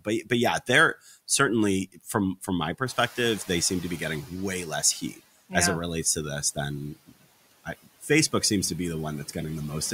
but but yeah, they're certainly from from my perspective, they seem to be getting way less heat yeah. as it relates to this than I, Facebook seems to be the one that's getting the most